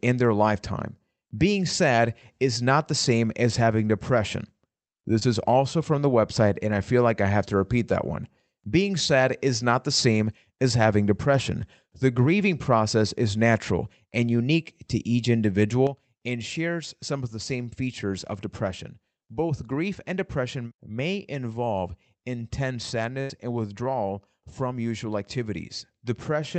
in their lifetime. Being sad is not the same as having depression. This is also from the website, and I feel like I have to repeat that one. Being sad is not the same as having depression. The grieving process is natural and unique to each individual and shares some of the same features of depression. Both grief and depression may involve intense sadness and withdrawal from usual activities. Depression can